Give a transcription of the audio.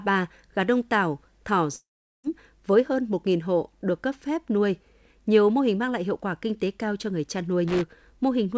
ba, gà đông tảo, thỏ với hơn 1.000 hộ được cấp phép nuôi. Nhiều mô hình mang lại hiệu quả kinh tế cao cho người chăn nuôi như mô hình